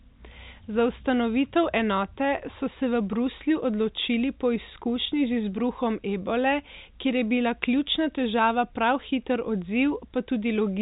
Za ustanovitev enote so se v Bruslju odločili po izkušnji z izbruhom ebole, kjer je bila ključna težava prav hiter odziv, pa tudi